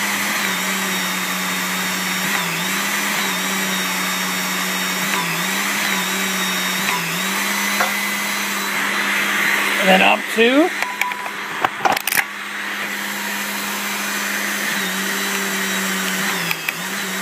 And then up two.